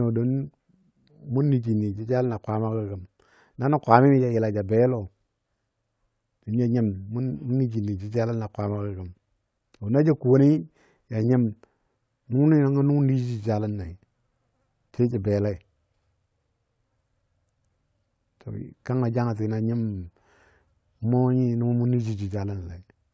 don nəji nə jəjalən a kwamagɔ gəm. Na nən kwami ja yəla ja be lɔ. ja nyim mu nəji nə jəjalən a kwamagɔ na koni ja nyim nʊni nəngɔ nʊ nəji jəjalənlei sai jə bele kanga jangatinɔ nyim mu nyi nəmo mu nəji jəjalanlei